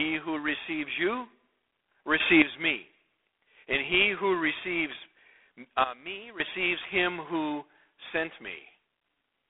He who receives you receives me, and he who receives uh, me receives him who sent me.